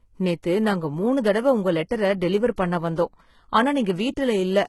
நேத்து நாங்க மூணு தடவை உங்க லெட்டர டெலிவர் பண்ண வந்தோம், ஆனா நீங்க வீட்டுல இல்ல